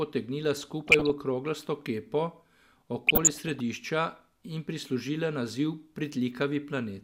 potegnila skupaj v kroglasto kepo okoli središča in prislužila naziv pritlikavi planet.